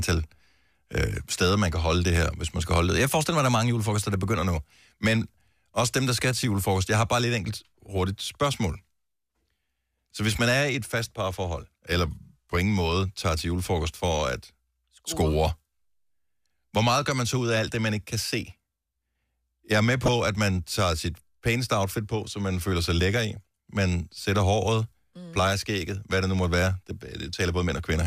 antal øh, steder, man kan holde det her, hvis man skal holde det. Jeg forestiller mig, at der er mange julefrokoster, der begynder nu. Men også dem, der skal til julefrokost. Jeg har bare lidt enkelt hurtigt spørgsmål. Så hvis man er i et fast parforhold, eller på ingen måde tager til julefrokost for at score, score hvor meget gør man så ud af alt det, man ikke kan se? Jeg er med på, at man tager sit pæneste outfit på, som man føler sig lækker i. Man sætter håret, mm. plejer skægget, hvad det nu måtte være. Det, det taler både mænd og kvinder